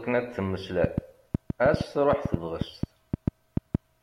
akken ad d-temmeslay as-truḥ tebɣest.